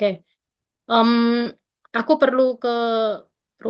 Em, aku perlu ke